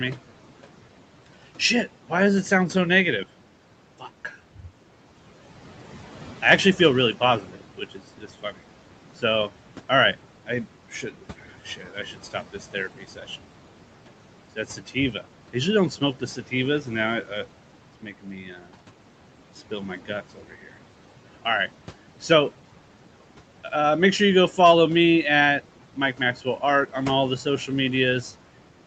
me. Shit, why does it sound so negative? Fuck. I actually feel really positive, which is is funny. So, all right, I should shit. I should stop this therapy session. So that's sativa. I usually don't smoke the sativas, and now uh, it's making me uh, spill my guts over here. All right, so uh, make sure you go follow me at Mike Maxwell Art on all the social medias,